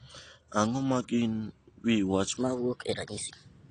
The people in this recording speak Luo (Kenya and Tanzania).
Ang’o ma gin wi wach ma wuok e ranyisi?